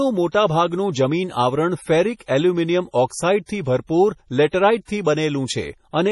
મોટાભાગનું જમીન આવરણ ફેરિક એલ્યુમિનિયમ ઓક્સાઇડથી ભરપૂર લેટરાઇટથી બનેલું છે અને